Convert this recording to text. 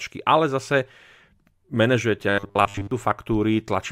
ale zase manažujete, ako tlačím tu faktúry, tlačím